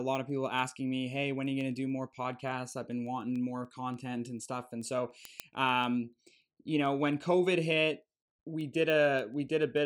lot of people asking me, "Hey, when are you going to do more podcasts?" I've been wanting more content and stuff, and so, um, you know, when COVID hit, we did a we did a bit